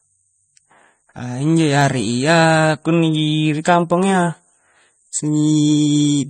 a injo i ari iya kunni ji ri kamponga iya sii